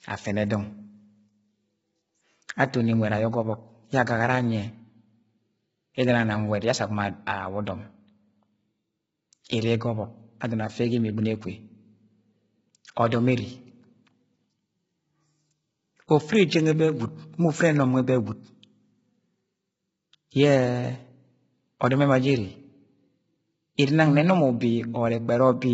Afẹnẹ dọng ato ni nwẹd ayo ga ọbọk ye agagara anyiẹ yẹ eda nang na nwed yẹ asa agomo awa ọdọm ere yẹ ga ọbọk ada ní afẹ ga imi igbɨn ekwe, ọdọm ere ofɨri eje nwe jẹ gwud ma ofɨri ẹnọm nwẹ bẹ gwud, yẹ ọdọm ẹma jẹ ere, ere nang na ẹnọm ubi or ẹkpẹrẹ ubi